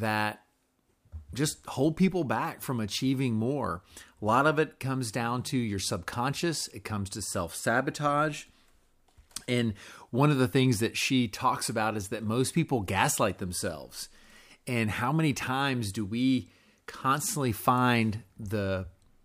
that just hold people back from achieving more. A lot of it comes down to your subconscious, it comes to self sabotage. And one of the things that she talks about is that most people gaslight themselves and how many times do we constantly find the